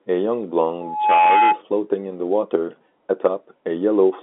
A young blond child is floating in the water atop a yellow